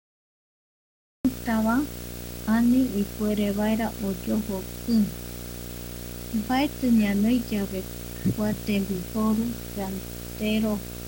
ñakitava ani ipuere vaera oyojo ki, mbaeti ñanoi yave kua tembiporu yande, rope